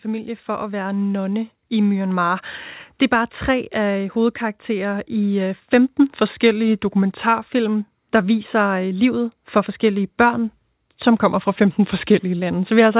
familie for at være nonne i Myanmar. Det er bare tre af hovedkarakterer i 15 øh, forskellige dokumentarfilm, der viser øh, livet for forskellige børn, som kommer fra 15 forskellige lande. Så vi har altså